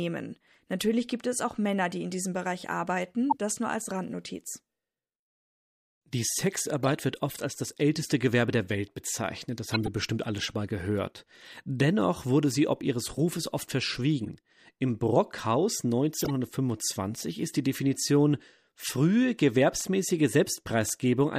übernehmen. Natürlich gibt es auch Männer, die in diesem Bereich arbeiten, das nur als Randnotiz. Die Sexarbeit wird oft als das älteste Gewerbe der Welt bezeichnet, das haben wir bestimmt alle schon mal gehört. Dennoch wurde sie ob ihres Rufes oft verschwiegen. Im Brockhaus 1925 ist die Definition frühe gewerbsmäßige Selbstpreisgebung